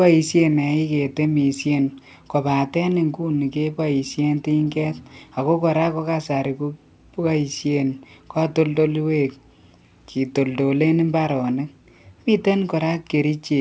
nae ketemishien kobate eng nguni kepoishen tinget ako kora ko kasari kopoishen katoltolweik kitoldole imbaarenik, miten kora kerichek